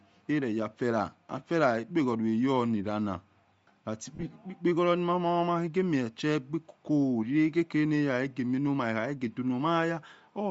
nareyafela afela ekpekh olo eyo na lana lati ekpiyi ϵkpϵleholo nimamawo mahegemio che ninnagbe koko lile kelehaya miano ma hehahege dunoma aya